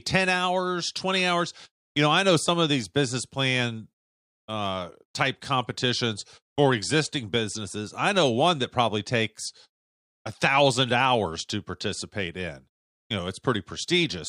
10 hours, 20 hours? You know, I know some of these business plan uh, type competitions for existing businesses. I know one that probably takes a thousand hours to participate in. You know, it's pretty prestigious,